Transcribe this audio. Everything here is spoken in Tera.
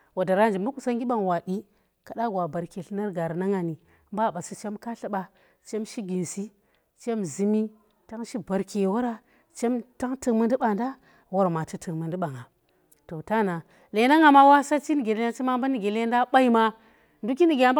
wadara nje mbu qusongnggi bang wa di kada gwa baarke tlumar gaari na ni. mba baa si chem zumi, tang shi baarke ye wora, chem tang tuk mundi baa nda wor ma fu tuk mundi baa nga to tana, leendanga ma wa saarchi nuge leenda chema mbam nu ge bai na, nduki nu gya mbu